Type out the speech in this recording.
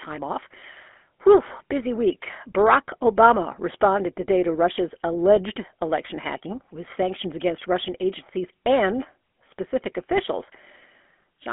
time off. Whew, busy week. Barack Obama responded today to Russia's alleged election hacking with sanctions against Russian agencies and specific officials. John